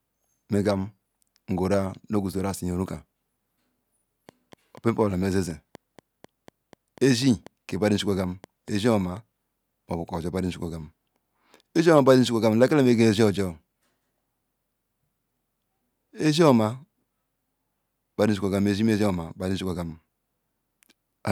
nu ganu ngural nu guzoru asye run ka pen po bola mezen zen eshin ke nde badon shin kwagan eshin kedebodu shinkwagan bu ashioma han